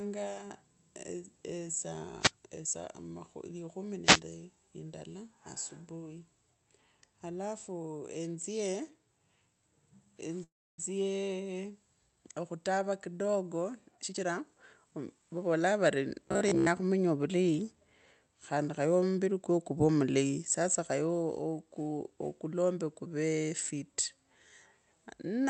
Embukhanga esaa likumi nende indula asabai, halafu enzye enzyee akhutava kidogo, shichira vavovalaa vori noo lenya khumenya valai khaye khondi muviri kukwo ruve mulei, sasa khaya oku okulombe kuvee fiti